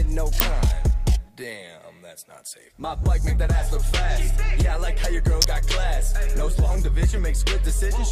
no crime. Damn, that's not safe. My bike make that ass look fast. Yeah, I like how your girl got class. Knows long division, makes good decisions.